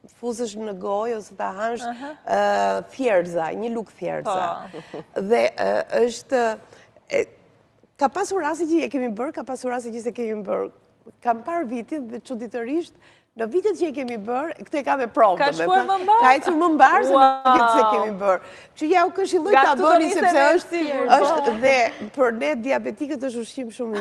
fusësh në gojë ose të hansh thjerëza, një lukë thjerëza. Po. Dhe është, ka pasur rasi që i kemi bërë, ka pasur rasi që se kemi bërë, kam parë vitin dhe qëditërisht, në vitet që i kemi bërë, këtë e ka me provë. Ka shkuar më mbarë? Ka e që më mbarë se në vitet që i kemi bërë. Që ja u këshiloj të abëni, sepse është, është dhe për ne diabetikët është ushqim shumë